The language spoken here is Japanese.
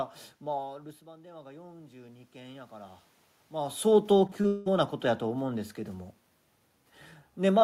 だ、まあ、留守番電話が42件やから、まあ、相当急用なことやと思うんですけども。ね、